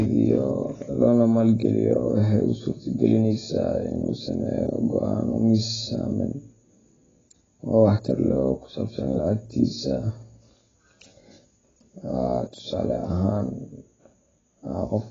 kaydiyo, loona maalgeliyo waxay u suurta gelineysaa in uu sameeyo go’aanno miisaaman oo waxtar leh oo ku saabsan lacagtiisa. Tusaale ahaan, qofka